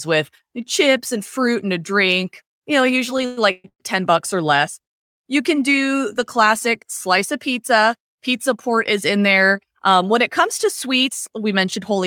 with chips and fruit and a drink, you know, usually like 10 bucks or less. You can do the classic slice of pizza. Pizza port is in there. Um, when it comes to sweets, we mentioned Holy